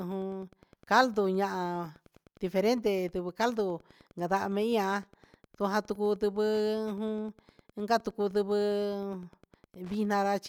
on caldo ña'a diferente ndungu caldo nanda mi ihá ndu'a tuu ndevee jun unka tuku ndengue, vinará